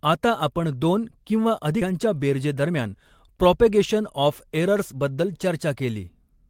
आता आपण दोन किंवा अधिक संख्यांच्या बेरजेदरम्यान प्रोपेगेशन ऑफ एरर्स बद्दल चर्चा केली.